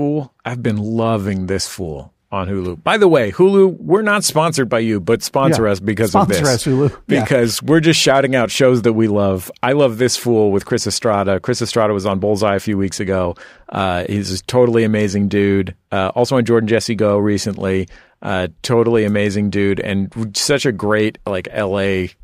fool? I've been loving this fool on Hulu. By the way, Hulu, we're not sponsored by you, but sponsor yeah. us because sponsor of this. Us, Hulu. Because yeah. we're just shouting out shows that we love. I love This Fool with Chris Estrada. Chris Estrada was on Bullseye a few weeks ago. Uh, he's a totally amazing dude. Uh, also on Jordan Jesse Go recently. Uh, totally amazing dude and such a great like LA